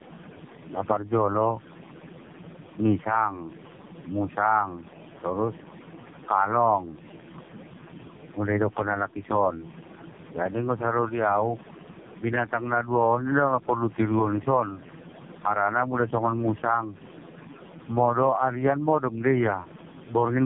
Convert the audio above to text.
naparjolo, misang musang, torus kalong, muda idokon alak ison. Jadi anggo saro diau, binatang nadua on ngana a porlu tiruon i son, harana mula songon musang, modo arian modom deia, borngin